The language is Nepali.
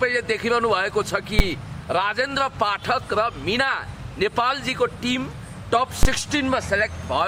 तपाईँले देखिरहनु भएको छ कि राजेन्द्र पाठक र मिना नेपालजीको टिम टप सिक्सटिनमा सेलेक्ट भयो